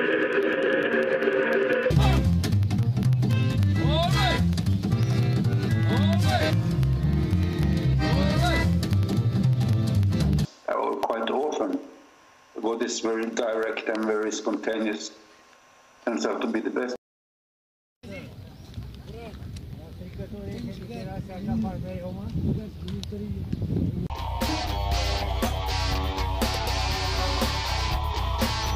What is very direct and very spontaneous. Turns out to be the best.